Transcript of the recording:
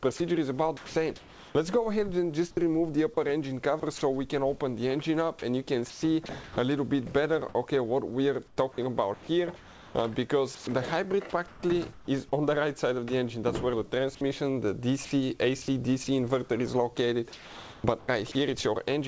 procedure is about the same. Let's go ahead and just remove the upper engine cover so we can open the engine up and you can see a little bit better, okay, what we're talking about here. Uh, because the hybrid practically is on the right side of the engine. That's where the transmission, the DC, AC, DC inverter is located. But right here, it's your engine,